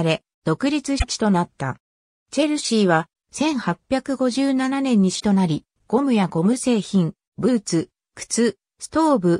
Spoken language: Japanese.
れ、独立町となった。チェルシーは、1857年に市となり、ゴムやゴム製品、ブーツ、靴、ストーブ、